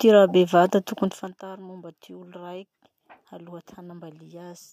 ty raha bevata tokony ho fantary momba ty olo raiky, aloha ty hanambalia azy?